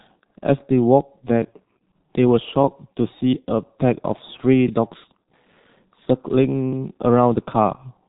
as they walked back they were shocked to see a pack of stray dogs circling around the car